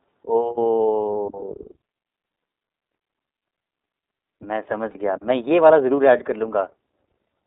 ओ मैं समझ गया मैं ये वाला ज़रूर ऐड कर लूँगा